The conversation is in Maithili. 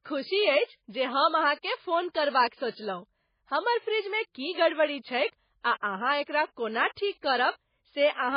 खुसी अछि जे हम अहाँकेँ फोन करबाक सोचलहुँ। हमर फ्रिजमे की गड़बड़ी छैक आ अहाँ एकरा कोना ठीक करब, से अहाँ